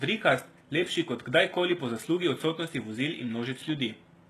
modrikast, lepši kot kdajkoli po zaslugi odsotnosti vozil in množic ljudi.